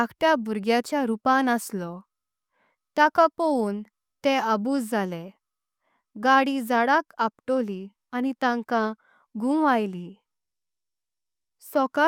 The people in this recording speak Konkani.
धाकतय भुर्गेच्या रूपांत असलो ताका पावून। ते अबुझ जाले गाडी झाडाक आपटली आनी तांकां गुण आइल्ली। सकाल